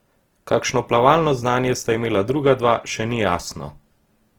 Kakšno plavalno znanje sta imela druga dva, še ni jasno.